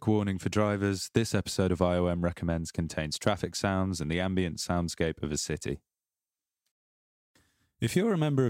warning for drivers this episode of IOM Recommends contains traffic sounds and the ambient soundscape of a city. If you're a member of